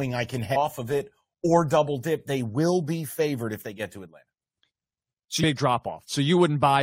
I can hedge off of it or double dip, they will be favored if they get to Atlanta. So big drop off. So you wouldn't buy